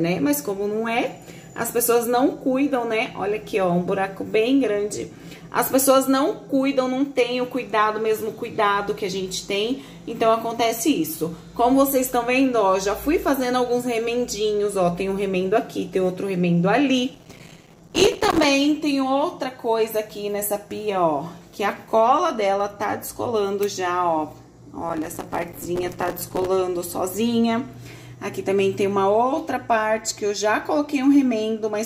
né? Mas como não é, as pessoas não cuidam, né? Olha aqui, ó, um buraco bem grande as pessoas não cuidam, não têm o cuidado, mesmo cuidado que a gente tem. Então acontece isso. Como vocês estão vendo, ó, já fui fazendo alguns remendinhos, ó, tem um remendo aqui, tem outro remendo ali. E também tem outra coisa aqui nessa pia, ó, que a cola dela tá descolando já, ó. Olha, essa partezinha tá descolando sozinha. Aqui também tem uma outra parte que eu já coloquei um remendo, mas